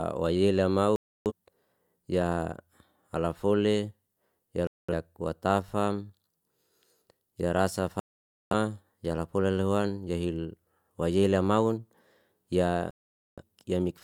wayela maun ya alafole yala yakuat tafam ya rasa fatata kama yalafolen lehuan jahil wayelamaun ya ya